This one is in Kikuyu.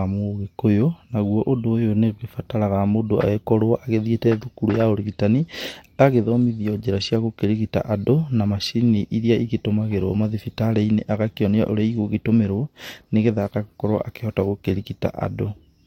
mũgĩkũyũ, naguo ũndũ ũyũ nĩ ũgĩbataraga mũndũ agĩkorwo agĩthiĩte thukuru ya ũrigitani, agagĩthomithio njĩra cia gũkĩrigita andũ na macini iria ĩgĩtũmagĩrwo mathibitari-inĩ. Agakionio ũrĩa ĩgũgĩtũmĩrwo nĩgetha agagĩkorwo akĩhota gũkĩrigita andũ.